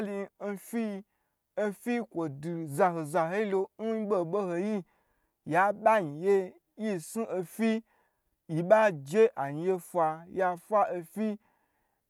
n fyi-i, ofyi kwo dwu zaho zaho yi lon n ɓoho ɓoho yi, ya ɓe anyi ye yi snu ofyi, yi ɓa je anyi ye fwa ya fwa ofyi,